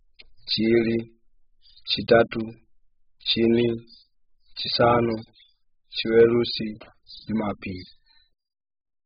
chili, chitatu, chini, chisano. chiwelusi, jumapili